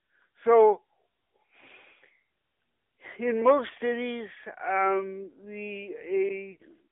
So in most cities, um, the a